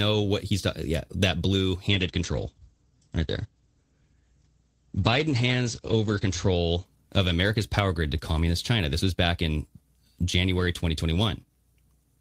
know what he's done. Yeah, that blue handed control, right there. Biden hands over control of America's power grid to communist China. This was back in January 2021.